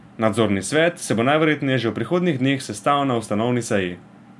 Nadzorni svet se bo najverjetneje že v prihodnjih dneh sestal na ustanovni seji.